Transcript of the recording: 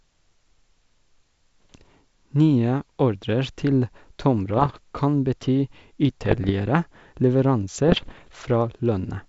Nye ordrer til Tomra kan bety ytterligere leveranser fra Lønne.